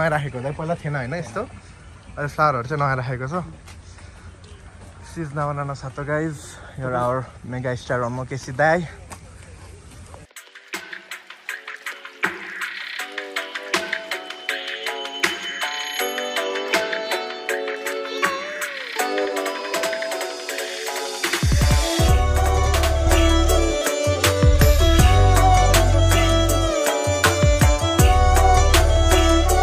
नयाँ राखेको होला पहिला थिएन होइन यस्तो अहिले फ्लावरहरू चाहिँ नयाँ राखेको छ सिज नवना नसातो गाइज एउटा आवर मेगा स्टार म केसी दाई